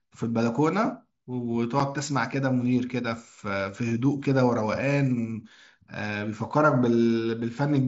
في البلكونة وتقعد تسمع كده منير كده في في هدوء كده وروقان آه، بيفكرك بال- بالفن